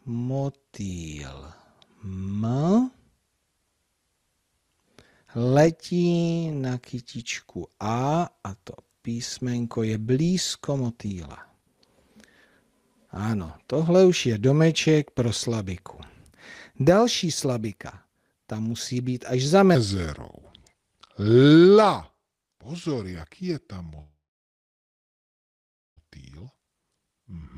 Motýl M. Letí na kytičku A a to písmenko je blízko motýla. Ano, tohle už je domeček pro slabiku. Další slabika, ta musí být až za mezerou. La! Pozor, jaký je tam motýl? Mm-hmm.